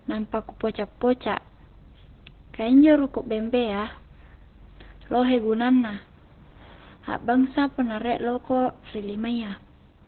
nampa ku poca-poca' ka injo ruku' bembea lohe gunanna a'bangsa punna rie loko' ri limayya